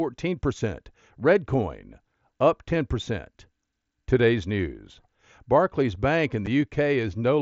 14%, Reddcoin up 10%. Today's news. Barclays Bank in the UK is no